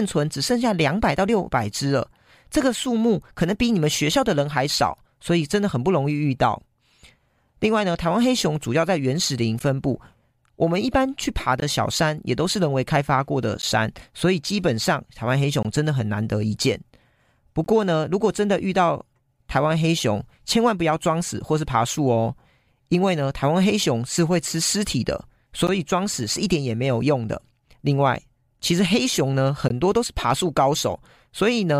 存只剩下两百到六百只了，这个数目可能比你们学校的人还少，所以真的很不容易遇到。另外呢，台湾黑熊主要在原始林分布，我们一般去爬的小山也都是人为开发过的山，所以基本上台湾黑熊真的很难得一见。不过呢，如果真的遇到台湾黑熊，千万不要装死或是爬树哦。因为呢，台湾黑熊是会吃尸体的，所以装死是一点也没有用的。另外，其实黑熊呢，很多都是爬树高手，所以呢，